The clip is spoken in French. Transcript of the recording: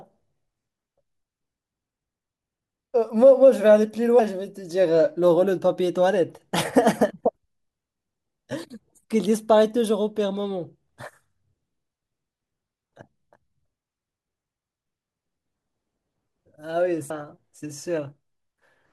Euh, moi, moi, je vais aller plus loin, je vais te dire euh, le rouleau de papier toilette. Qu'il disparaît toujours au pire moment. Ah oui, c'est hein, c'est sûr.